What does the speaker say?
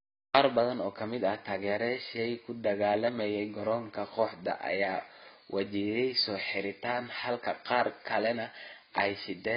Qaar badan oo ka mid ah taageerayaashii ku dagaalamay garoonka kooxda ayaa wajiyada soo xirtay, halka qaar kalena ay shideen